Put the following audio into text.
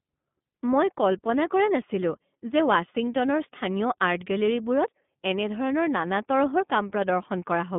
মই কল্পনা কৰা নাছিলো যে ৱাশ্বিংটনৰ স্থানীয় আৰ্ট গেলেৰীবোৰত এনে ধৰণৰ নানা তৰহৰ কাম প্ৰদৰ্শন কৰা